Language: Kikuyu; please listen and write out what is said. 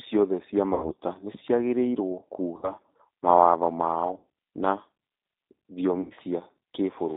ciothe cia maguta nĩciagĩrĩirwo kuuga mawatho maao na thiomi cia kibũrũri